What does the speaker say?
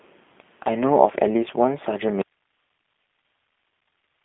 I know of at least one serge major